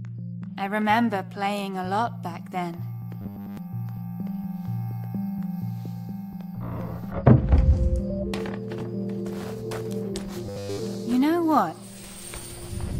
I remember playing a lot back then. You know what?